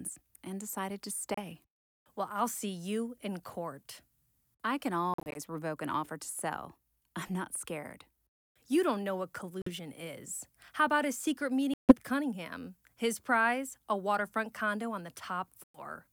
and decided to stay. Well, I'll see you in court. I can always revoke an offer to sell. I'm not scared. You don't know what collusion is. How about his secret meetings with Cunningham? His prize? A waterfront condo on the top floor.